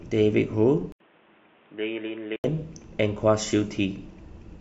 David Kwo Lee Li Lian and Kwa Siew Tee